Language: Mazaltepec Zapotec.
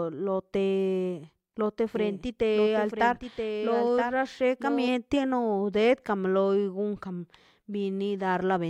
te lote frenti te altar lo xe xa kamieti no de etkan loi unkam vini dar la